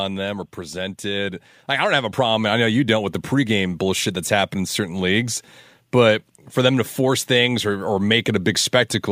on them or presented. Like, I don't have a problem. I know you don't with the pregame bullshit that's happened in certain leagues, but for them to force things or, or make it a big spectacle